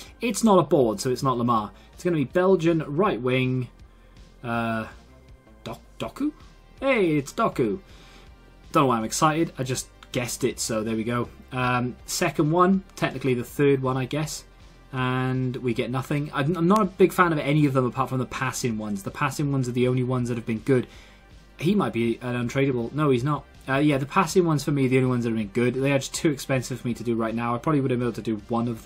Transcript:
It's not a board, so it's not Lemar. It's going to be Belgian right wing. Uh, Dok Doku? Hey, it's Doku. Don't know why I'm excited. I just guessed it, so there we go. Um, second one, technically the third one, I guess. And we get nothing. I'm not a big fan of any of them apart from the passing ones. The passing ones are the only ones that have been good. He might be an untradeable. No, he's not. Uh, yeah, the passing ones for me, the only ones that have been good. They are just too expensive for me to do right now. I probably would have been able to do one of